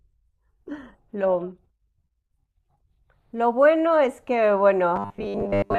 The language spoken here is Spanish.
Lo, lo bueno es que, bueno, a fin de